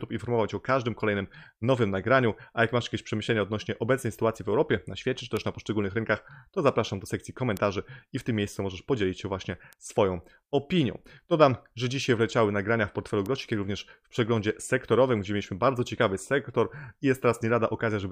YouTube informować o każdym kolejnym nowym nagraniu. A jak masz jakieś przemyślenia odnośnie obecnej sytuacji w Europie, na świecie czy też na poszczególnych rynkach, to zapraszam do sekcji komentarzy i w tym miejscu możesz podzielić się właśnie swoją opinią. Dodam, że dzisiaj wleciały nagrania w portfelu Grocik, jak również w przeglądzie sektorowym, gdzie mieliśmy bardzo ciekawy sektor i jest teraz nierada okazja, żeby